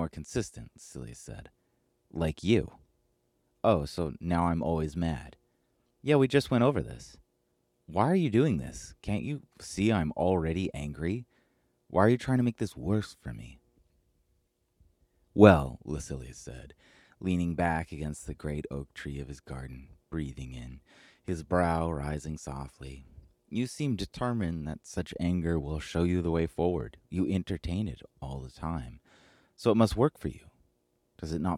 more consistent, Lucilius said. Like you. Oh, so now I'm always mad. Yeah, we just went over this. Why are you doing this? Can't you see I'm already angry? Why are you trying to make this worse for me? Well, Lucilius said, leaning back against the great oak tree of his garden, breathing in, his brow rising softly. You seem determined that such anger will show you the way forward. You entertain it all the time, so it must work for you. Does it not